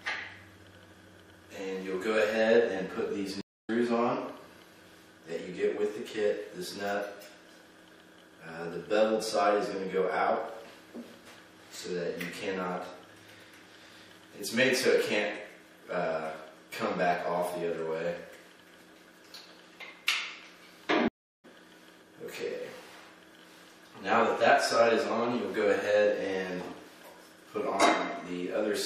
And you'll go ahead and put these new screws on that you get with the kit, this nut. Uh, the beveled side is going to go out so that you cannot, it's made so it can't uh, come back off the other way. Okay, now that that side is on, you'll go ahead and put on the other